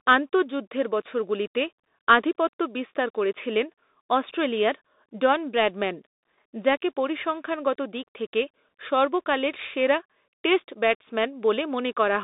আন্তঃযুদ্ধের বছরগুলিতে আধিপত্য বিস্তার করেছিলেন অস্ট্রেলিয়ার ডন ব্র্যাডম্যান, যাঁকে পরিসংখ্যানগত দিক থেকে সর্বকালের সেরা টেস্ট ব্যাটসম্যান বলে মনে করা